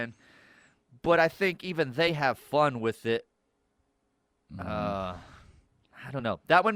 but I think even they have fun with it. Mm. Uh, I don't know. That one